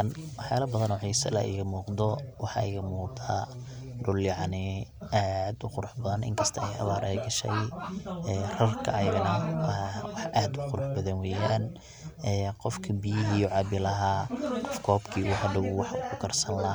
wax yala badan oo xiisa leh aya iga muqdaa, waxa iga muqda dhul yacni aad uqurux badan inkastoo abaar ay gashay ee rarka ayadana wax aad uqurux badan weeyan ee qofkii biyihi u caabi lahaa ,kobkuu hadhow wax kukarsan